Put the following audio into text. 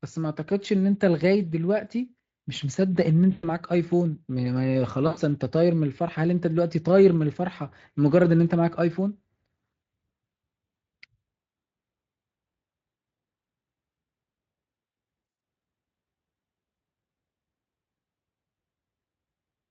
بس ما اعتقدش ان انت لغاية دلوقتي مش مصدق ان انت معاك ايفون م- ما- خلاص انت طاير من الفرحة هل انت دلوقتي طاير من الفرحة مجرد ان انت معاك ايفون